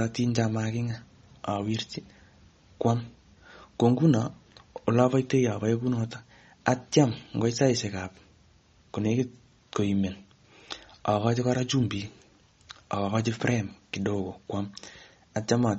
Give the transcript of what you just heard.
saiyotin che makingaa, awirchi, kwam. Ko nguno, ole aboitoi, abae kounotok. Atyam ngoit saishek ap ko nekit koimen, akochi kora chumbik, akochi frame koam kidogo kwam. Atyam